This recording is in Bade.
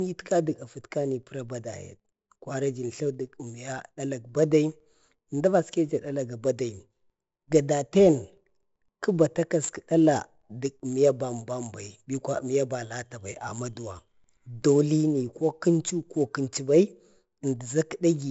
metka də afətka pəra badayak. kwari jəntlau dək dalak badai, əmda vaskəja dala ga badai, ga daten kə bata kaskə dala gə əmnya bam bam bai, bi kwaya əmnya banata bai a madua dolini ko kənchu ko kənchu bai, əmdiza kədagi